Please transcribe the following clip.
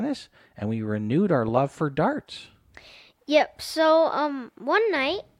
tennis, and we renewed our love for darts. Yep. So, um, one night,